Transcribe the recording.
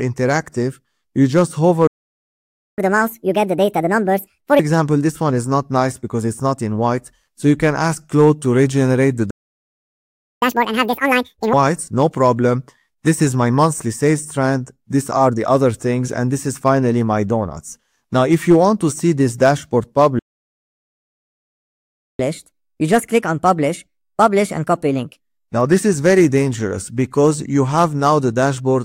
interactive. You just hover the mouse, you get the data, the numbers. For example, this one is not nice because it's not in white. So you can ask Claude to regenerate the dashboard and have this online in whites, no problem. This is my monthly sales trend. These are the other things. And this is finally my donuts. Now, if you want to see this dashboard published, you just click on publish, publish and copy link. Now, this is very dangerous because you have now the dashboard